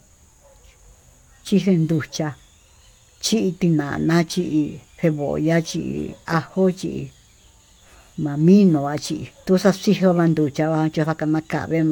chichen nduchiá chi tinana chí cebolla chí ajo yii nomino achí, tuxaxhixo manduchá yo'ó akuchamakave